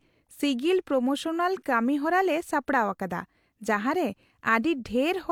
ᱥᱤᱜᱤᱞ ᱯᱨᱚᱢᱚᱥᱚᱱᱟᱞ ᱠᱟᱹᱱᱤᱦᱚᱨᱟ ᱞᱮ ᱥᱟᱯᱲᱟᱣ ᱟᱠᱟᱫᱟ ᱡᱟᱦᱟᱸᱨᱮ ᱟᱹᱰᱤ ᱰᱷᱮᱨ